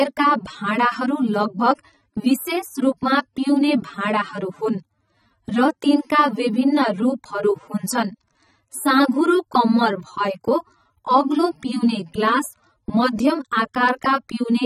वेयरका भाँडाहरू लगभग विशेष रूपमा पिउने भाँडाहरू हुन्, र तिनका विभिन्न रूपहरू हुन्छन्, साँघुरो कम्मर भएको, अग्लो पिउने ग्लास, मध्यम आकारका पिउने